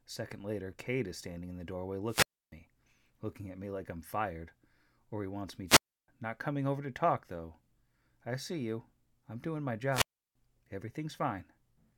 second later, Cade is standing in the doorway looking me, looking at me like I'm fired, or he wants me Not coming over to talk, though. I see you. I'm doing my job. Everything's fine.